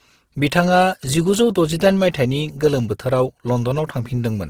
बिथाङा 1968 माइथायनि गोलोम बोथोराव लन्दनाव थंफिनदोंमोन।